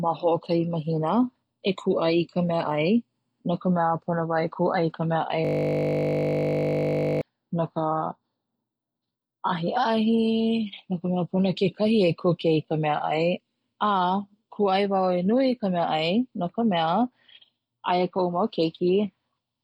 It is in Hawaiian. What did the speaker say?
ma hoʻokahi mahina e kuʻai i ka meaʻai no ka mea pono wau e kuʻai i ka meaʻai no ka ahiahi no ka mea pono kekahi e kuke i ka meaʻai a kuʻai nui wau i ka meaʻai no ka mea aia koʻu mau keiki, a